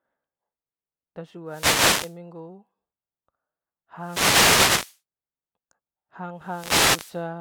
te suan eme ngoo hang, hang hang iwo te